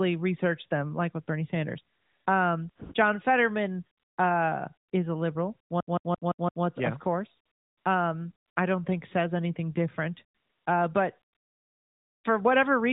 research them, like with Bernie Sanders. Um, John Fetterman uh, is a liberal, what's yeah. of course. Um, I don't think says anything different. Uh, but for whatever